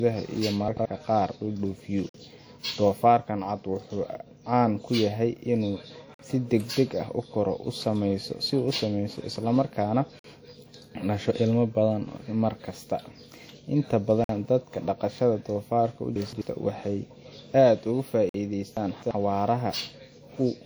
gudaha iyo mararka qaar loo dhoofiyo. Doofaarkan cad wuxuu caan ku yahay inuu si degdeg ah u koro, u samaysmo, isla markaana dhasho ilmo badan mar kasta. Inta badan dadka dhaqashada doofaarka u jeesta waxay aad uga faa’iidaystaan xawaaraha uu